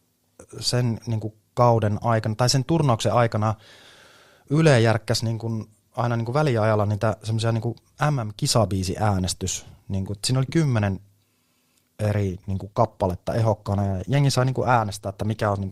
sen niin kuin kauden aikana tai sen turnauksen aikana Yle järkkäsi niin kuin aina niin kuin väliajalla niitä semmoisia niin MM-kisabiisi äänestys. Niin kuin, siinä oli kymmenen eri niin kuin kappaletta ehokkaana ja jengi sai niin kuin äänestää, että mikä on niin